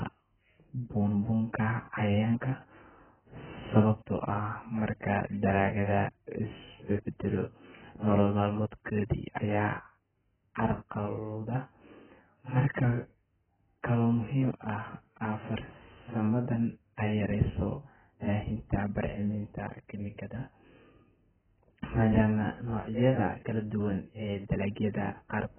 bunbunka cayayaanka sababto ah ,marku dalaagyada isbadbadlo, nolol malmeedku ayaa carqaralooda. Marka kalo muhim oo ay farsamadan yareyso baahinta barceminta kiimikada maadama noocyada kala duwan ee galadyada qaarkod